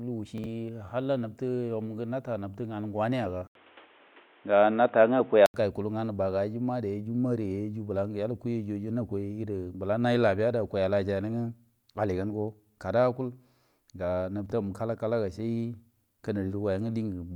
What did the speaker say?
lugu ci halla nafti ngagu nafti wani yon nga wukul ngani baga yu madai yu mari yu bila nge yala kui yo ye die bila naju le bea al ajan ngo aligan go kada go naflinmə kala kala ga sai kanadi rigo